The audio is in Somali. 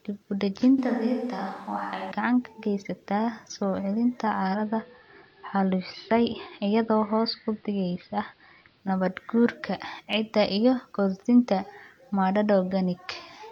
Dib-u-dejinta dhirta waxay gacan ka geysataa soo celinta carradu xaalufisay iyadoo hoos u dhigaysa nabaad-guurka ciidda iyo kordhinta maadada organic.